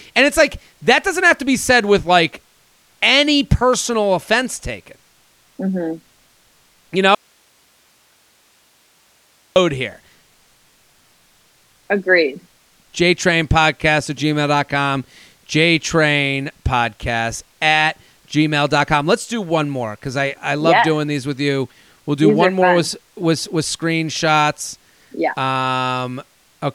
And it's like that doesn't have to be said with like any personal offense taken. Mm-hmm. You know, road here. Agreed. JTrain podcast at gmail.com. JTrain podcast at gmail.com. Let's do one more because I, I love yes. doing these with you. We'll do these one more with, with with screenshots. Yeah. Um,